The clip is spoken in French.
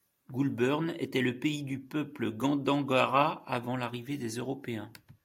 Goulburn était le pays du peuple Gandangara avant l'arrivée des Européens.